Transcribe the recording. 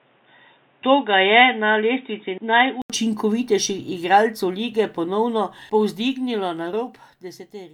To ga je na lestvici najučinkovitejših igralcev lige ponovno povzdignilo na rob deseterice.